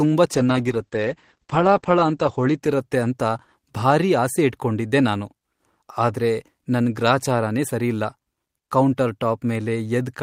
ತುಂಬಾ ಚೆನ್ನಾಗಿರತ್ತೆ, ಫಳಫಳ ಅಂತ ಹೊಳಿತಿರತ್ತೆ ಅಂತ ಭಾರೀ ಆಸೆ ಇಟ್ಕೊಂಡಿದ್ದೆ ನಾನು, ಆದ್ರೆ ನನ್ ಗ್ರಾಚಾರನೇ ಸರಿಯಿಲ್ಲ, ಕೌಂಟರ್ ಟಾಪ್ ಮೇಲೆ ಎದ್ದ್ಕಾಣೋ